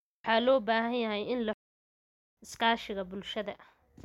Waxa loo baahan yahay in la iskaashiga bulshada.